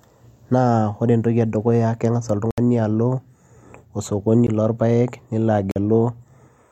naa ore entoki edukuya keng'as oltung'ani alo osokoni lorpayek nelo agelu